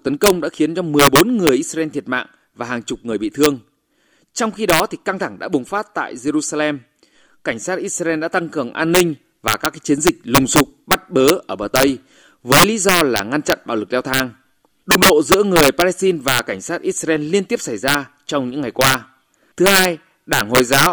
tấn công đã khiến cho 14 người Israel thiệt mạng và hàng chục người bị thương – trong khi đó thì căng thẳng đã bùng phát tại Jerusalem. Cảnh sát Israel đã tăng cường an ninh và các chiến dịch lùng sục bắt bớ ở bờ Tây với lý do là ngăn chặn bạo lực leo thang. Đụng độ giữa người Palestine và cảnh sát Israel liên tiếp xảy ra trong những ngày qua. Thứ hai, Đảng Hồi giáo